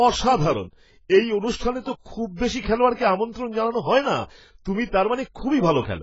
অসাধারণ! এই অনুষ্ঠানে তো খুব বেশি খেলোয়াড়কে আমন্ত্রণ জানানো হয় না। তুমি তার মানে খুবই ভালো খেলো!